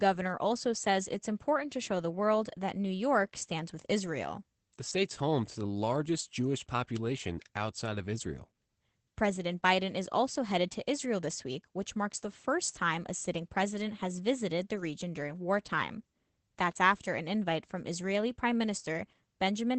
governor also says it's important to show the world that New York stands with Israel. The state's home to the largest Jewish population outside of Israel. President Biden is also headed to Israel this week, which marks the first time a sitting president has visited the region during wartime. That's after an invite from Israeli Prime Minister Benjamin